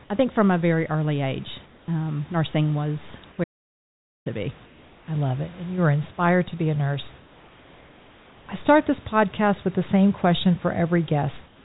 I think from a very early age, um, nursing was where to be. I love it. And you were inspired to be a nurse. I start this podcast with the same question for every guest.